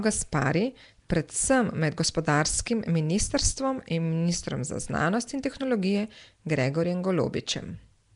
Gaspari, predvsem med gospodarskim ministrstvom in ministrom za znanost in tehnologijo Gregorjem Golobičem.